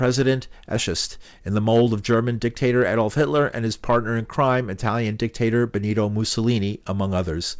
president as fascist, in the mold of German dictator Adolf Hitler and his partner in crime, Italian dictator Benito Mussolini, among others.